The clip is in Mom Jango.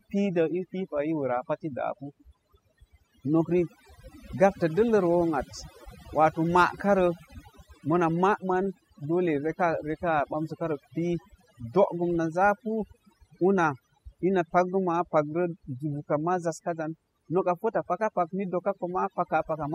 ii pipa ii werrag pat ii daa pu. Nok riik gabta dellə roo n at, wato maa ka roo, mona mamana, ree kaa gbamsə karək pii. Doogum na zaa pu, ilma pakrən ma a pagre zuk, zuk kam ma zaska jan. nok a fotta paka pak ni dokkak pa maa, paka a pag ni